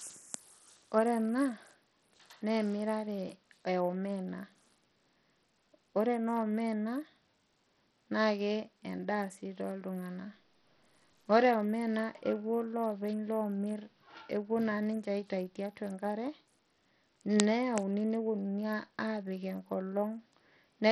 Ore ena na emirare e omena, ore ena omena nake endaa toltung'anak. Ore omena epuo lopeny omirrepuo na ninche aitau tiatua enkare neyauni neponu apik enkolong